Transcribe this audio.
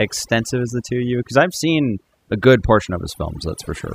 extensive as the two of you, because I've seen a good portion of his films, that's for sure.